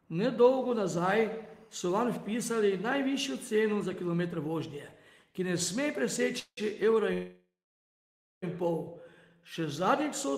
Nedolgo nazaj so vanj vpisali najvišjo ceno za kilometer vožnje, ki ne sme preseči evra in pol, še zadnjič so